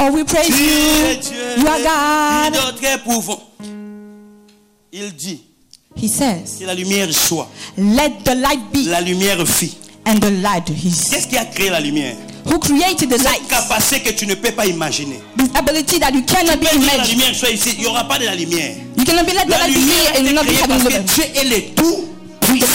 Oh, we praise you. You are God. Il dit, He says, que la lumière soit. Let the light be. La lumière fit. And the light is. Qu'est-ce qui a créé la lumière? Who created the light? Cette capacité que tu ne peux pas imaginer. This ability that you cannot tu peux be imagine. La lumière soit ici, il n'y aura pas de la lumière. You cannot be let la the light be here and not be having lumière. Dieu est tout. The